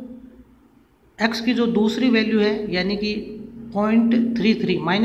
x की जो दूसरी वैल्यू है यानी कि पॉइंट थ्री थ्री माइनस